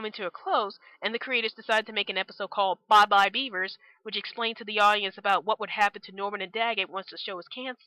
to a close and the creators decided to make an episode called Bye Bye Beavers, which explained to the audience about what would happen to Norman and Daggett once the show was canceled.